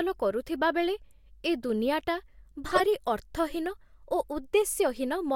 କରୁଥିବାବେଳେ, ଏ ଦୁନିଆଟା ଭାରି ଅର୍ଥହୀନ ଓ ଉଦ୍ଦେଶ୍ୟହୀନ